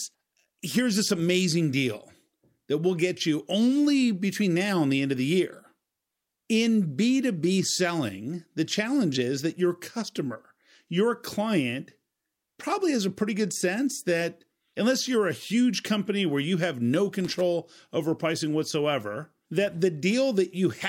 Here's this amazing deal that will get you only between now and the end of the year. In B2B selling, the challenge is that your customer, your client, probably has a pretty good sense that unless you're a huge company where you have no control over pricing whatsoever, that the deal that you have